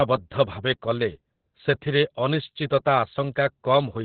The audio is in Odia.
ଯୋଜନାବଦ୍ଧ ଭାବେ କଲେ ସେଥିରେ ଅନିଶ୍ଚିତତା ଆଶଙ୍କା କମ୍ ହୋଇଥାଏ